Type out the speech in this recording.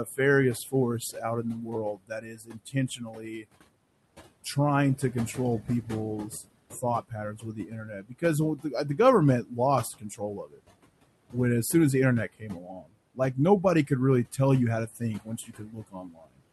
nefarious force out in the world that is intentionally trying to control people's thought patterns with the internet because the, the government lost control of it when as soon as the internet came along like nobody could really tell you how to think once you could look online